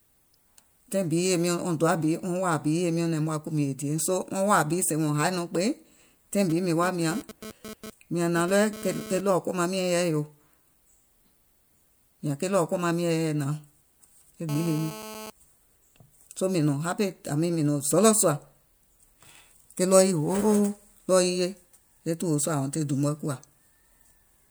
E taìŋ bi wo yèye miŋ nyɔ̀ŋ wɔŋ wàà bi wo yèye miɔ̀ŋ naim wa kùmìè diɛŋ, soo sèè wɔŋ wàà bi sèè wɔ̀ŋ haì nɔŋ kpeìŋ, taìŋ bi mìŋ woà mìàŋ, nàaŋ ɗɔɔyɛɛ̀ ke ɗɔ̀ɔ̀ kòmaŋ miɛ̀ŋ yɛɛ̀ yòò, mìn nyààŋ ke ɗɔ̀ɔ̀ kòmaŋ miɛ̀ŋ yɛɛ̀ nàaŋ, e gbiŋ lii, soo mìŋ nɔ̀n happy i mean mìŋ nɔ̀ŋ zɔlɔ̀ sùà, ke ɗɔɔ yii hoo ke ɗɔɔ yii e jèè sùà dùùm mɔɛ kùwà.